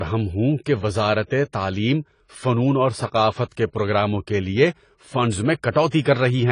برہم ہوں کہ وزارت تعلیم فنون اور ثقافت کے پروگراموں کے لیے فنڈز میں کٹوتی کر رہی